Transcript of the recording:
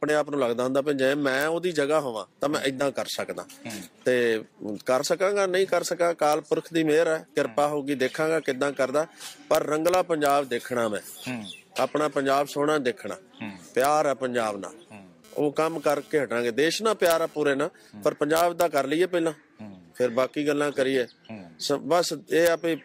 ਆਪ ਨੂੰ ਲੱਗਦਾ ਹੁੰਦਾ ਵੀ ਜੇ ਮੈਂ ਉਹਦੀ ਜਗ੍ਹਾ ਹੋਵਾਂ ਤਾਂ ਮੈਂ ਇਦਾਂ ਕਰ ਸਕਦਾ ਤੇ ਕਰ ਸਕਾਂਗਾ ਨਹੀਂ ਕਰ ਸਕਾਂ ਕਾਲ ਪੁਰਖ ਦੀ ਮਿਹਰ ਹੈ ਕਿਰਪਾ ਹੋਊਗੀ ਦੇਖਾਂਗਾ ਕਿਦਾਂ ਕਰਦਾ ਪਰ ਰੰਗਲਾ ਪੰਜਾਬ ਦੇਖਣਾ ਮੈਂ ਆਪਣਾ ਪੰਜਾਬ ਸੋਹਣਾ ਦੇਖਣਾ ਪਿਆਰ ਹੈ ਪੰਜਾਬ ਨਾਲ ਉਹ ਕੰਮ ਕਰਕੇ ਹਟਾਂਗੇ ਦੇਸ਼ ਨਾਲ ਪਿਆਰ ਆ ਪੂਰੇ ਨਾਲ ਪਰ ਪੰਜਾਬ ਦਾ ਕਰ ਲਈਏ ਪਹਿਲਾਂ ਫਿਰ ਬਾਕੀ ਗੱਲਾਂ ਕਰੀਏ ਬਸ ਇਹ ਆ ਵੀ